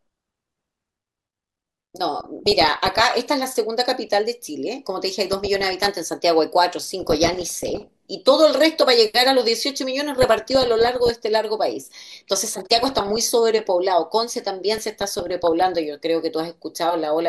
No, mira, acá esta es la segunda capital de Chile. Como te dije, hay dos millones de habitantes, en Santiago hay cuatro, cinco, ya ni sé. Y todo el resto va a llegar a los 18 millones repartidos a lo largo de este largo país. Entonces, Santiago está muy sobrepoblado. Conce también se está sobrepoblando. Yo creo que tú has escuchado la ola